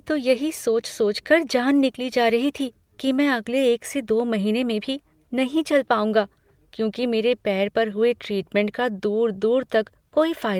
तो यही सोच सोचकर जान निकली जा रही थी कि मैं अगले एक से दो महीने में भी नहीं चल पाऊंगा, क्योंकि मेरे पैर पर हुए ट्रीटमेंट का दूर दूर तक कोई फायदा